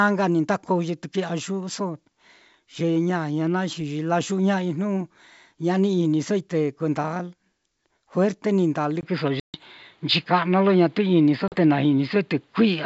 ni ndakoyoi te kui'ya yu'uso, ye ñaña naá xi layu'uña'ai jnu ye ña ni iniso te kuenda juerte ni ndaa lɨkɨso, nchika'a naá lo ñatu iniso te na jinisoi te kui'ya